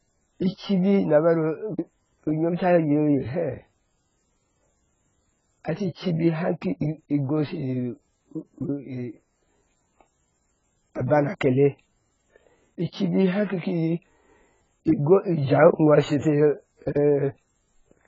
ichibi nabare yom ta yɛ hɛ ɛti chibi haki goshi ebua kele chibi hakikgo jau iŋo asheti ɛ